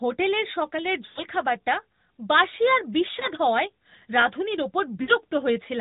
হোটেলের সকালের জলখাবারটা বাসি আর বিস্বাদ হওয়ায় রাঁধুনীর ওপর বিরক্ত হয়েছিলাম।